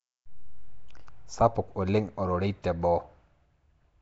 Sapuk oleng' ororei teboo